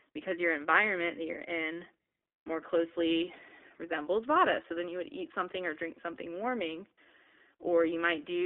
because your environment that you're in more closely resembles Vata. So then you would eat something or drink something warming, or you might do